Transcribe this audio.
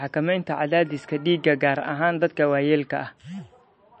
xakamaynta cadaadiska dhiigga, gaar ahaan dadka waayeelka ah.